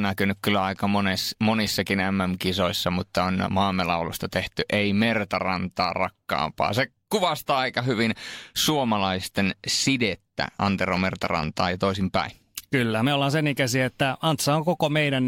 näkynyt kyllä aika mones, monissakin MM-kisoissa, mutta on maamelaulusta tehty Ei merta rantaa rakkaampaa. Se kuvastaa aika hyvin suomalaisten sidettä Antero Mertarantaa ja toisinpäin. Kyllä, me ollaan sen ikäisiä, että Antsa on koko meidän